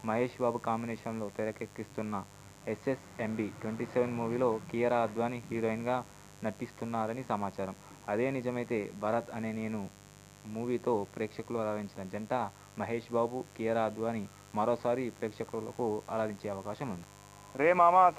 మహేష్ బాబు కాంబినేషన్లో తెరకెక్కిస్తున్న SSMB twenty seven మూవీలో కియరా అద్వానీ హీరోయిన్గా నటిస్తున్నారని సమాచారం అదే నిజమైతే భరత్ అనే నేను మూవీతో ప్రేక్షకులు ఆరాధించిన జంట మహేష్ బాబు కేఆర్ అద్వాని మరోసారి ప్రేక్షకులకు ఆరాధించే అవకాశం ఉంది రే మామ